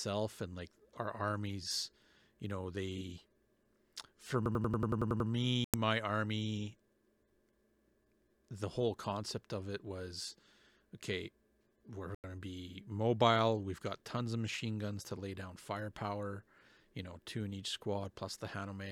itself and like our armies, you know, they. For me, my army the whole concept of it was okay we're going to be mobile. We've got tons of machine guns to lay down firepower, you know, two in each squad, plus the Hanomag,